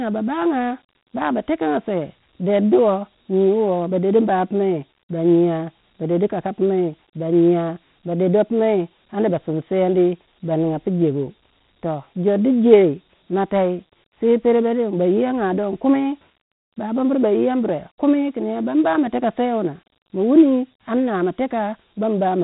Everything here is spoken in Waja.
puma ba banga ba ba tekenga sei der do nyi woh ba de din amba pumai ba nyiya ba de di kaka punoi ba nyiya ba de dopumoi anda ba simsendi, ba niga pu jegu toh jor du jei matai sei pere don ba yinyanga don kumi baba buri ba yiyamburwe kumi kin eh bam ba ma teka sei wuna. Ma wuni ma amna ma teka bam ba ma